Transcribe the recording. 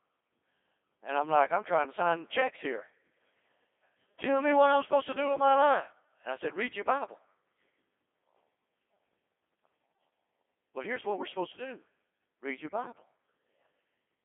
And I'm like, I'm trying to sign checks here. Tell me what I'm supposed to do with my life. And I said, Read your Bible. Well, here's what we're supposed to do read your Bible,